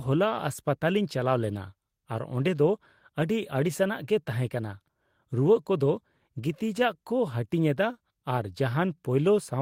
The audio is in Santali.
ᱦᱚᱞᱟ ᱦᱟᱥᱯᱟᱛᱟᱞᱤᱧ ᱪᱟᱞᱟᱣ ᱞᱮᱱᱟ ᱟᱨ ᱚᱸᱰᱮ ᱫᱚ ᱟᱹᱰᱤ ᱟᱹᱲᱤᱥᱼᱟᱱᱟᱜ ᱜᱮ ᱛᱟᱦᱮᱸᱠᱟᱱᱟ ᱾ ᱨᱩᱣᱟᱹᱜ ᱠᱚᱫᱚ ᱜᱤᱛᱤᱡᱼᱟᱜ ᱠᱚ ᱦᱟᱹᱴᱤᱧᱮᱫᱟ ᱟᱨ ᱡᱟᱦᱟᱱ ᱯᱳᱭᱞᱳ